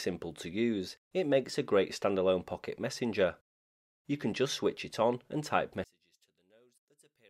simple to use. It makes a great standalone Pocket Messenger. You can just switch it on and type messages to the nodes that appear